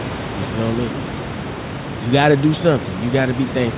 you feel me? You got to do something. You got to be thankful